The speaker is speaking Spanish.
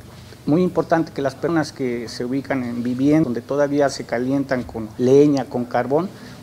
muy importante que las personas que se ubican en viviendas donde todavía se calientan con leña, con carbón,